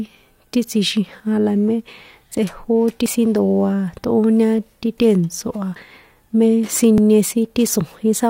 ti tsjixija la mé, tsꞌejó ti sin ndoa ṭꞌóñá ti tèntso̱ a, mé sinie sin ti tso̱jín